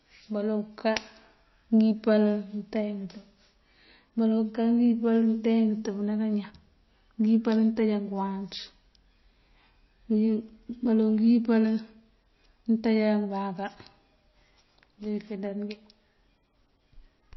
baloη ká ngёyipal ngёntaanjá ngёtёb baloŋ ka ngёyipal ngёntaanjá ngёtёb nákañan, ngёyipal ngёntaajá ngёwaanţ baloŋ ngёntaajá ngёbaakёr ţí ifeţar injí.